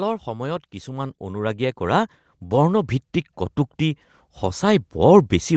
সময়ত কিছুমান অনুৰাগীয়ে কৰা বৰ্ণ-ভিত্তিক কটুক্তি সঁচাই বৰ বেছি